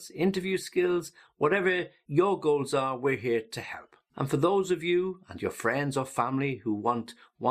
interview skills, whatever your goals are, we're here to help. And for those of you and your friends or family who want one